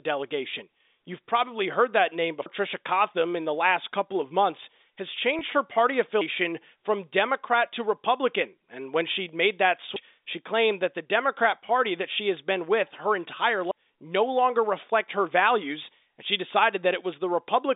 delegation. You've probably heard that name before. Tricia Cotham, in the last couple of months, has changed her party affiliation from Democrat to Republican. And when she made that switch, she claimed that the Democrat Party that she has been with her entire life no longer reflect her values. And she decided that it was the Republican